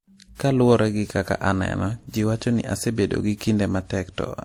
"Kaluwore gi kaka aneno, ji wacho ni asebedo gi kinde matek to